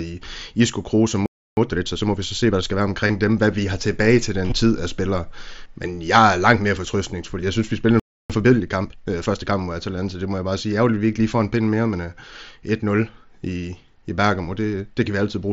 i Isco, Kroos og Modric, så, så må vi så se, hvad der skal være omkring dem, hvad vi har tilbage til den tid af spillere. Men jeg er langt mere fortrystningsfuld. Jeg synes, vi spillede en forbedrelig kamp, øh, første kamp mod Atalanta, det må jeg bare sige. Jeg vil ikke lige få en pind mere, men øh, 1-0 i, i Bergamo, det, det kan vi altid bruge